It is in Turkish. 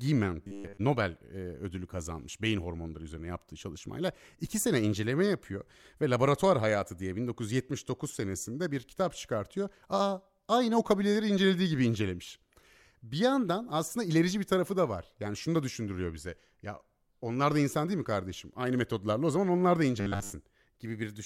Guillemin diye Nobel e, ödülü kazanmış beyin hormonları üzerine yaptığı çalışmayla iki sene inceleme yapıyor ve laboratuvar hayatı diye 1979 senesinde bir kitap çıkartıyor. Aa aynı o kabileleri incelediği gibi incelemiş. Bir yandan aslında ilerici bir tarafı da var. Yani şunu da düşündürüyor bize. Ya onlar da insan değil mi kardeşim? Aynı metodlarla o zaman onlar da incelensin gibi bir